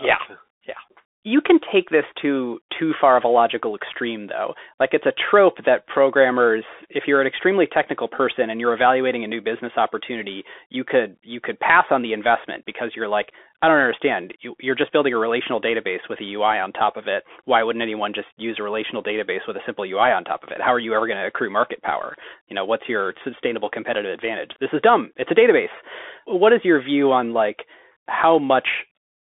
Yeah, yeah. You can take this to too far of a logical extreme, though. Like it's a trope that programmers, if you're an extremely technical person and you're evaluating a new business opportunity, you could you could pass on the investment because you're like, I don't understand. You're just building a relational database with a UI on top of it. Why wouldn't anyone just use a relational database with a simple UI on top of it? How are you ever going to accrue market power? You know, what's your sustainable competitive advantage? This is dumb. It's a database. What is your view on like? how much